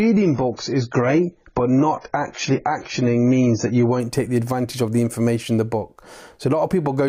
reading books is great, but not actually actioning means that you won't take the advantage of the information in the book. So a lot of people go